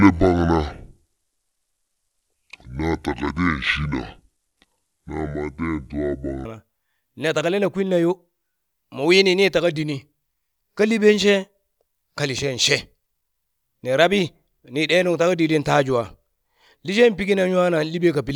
bangna na taka ten shina na mare ten twa bangna, na takale na kwinna yo, mo wini ni taka dini ka liɓen she ka li shen she ni rabbi ni ɗe nuŋ tangka ditɗi ta jwa, lishen pi kinan nwana liɓe ka pil